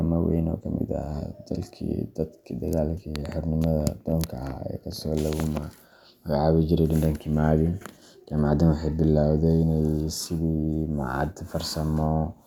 weyn oo ka mid ahaa dagaalkii xornimo-doonka ahaa, kaas oo lagu magacaabi jiray Dedan Kimathi. Jaamacaddan waxay bilowday sidii machad farsamo